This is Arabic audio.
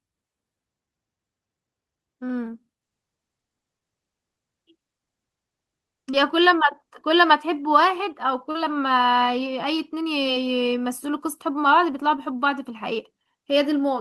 امم هي كل ما كل ما تحب واحد او كل ما ي... اي اتنين ي... يمثلوا قصة حب مع بعض بيطلعوا بيحبوا بعض في الحقيقة هي دي الموضة